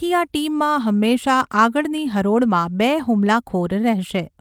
આ ટીમમાં હંમેશાં આગળની હરોળમાં બે હુમલાખોર રહેશે.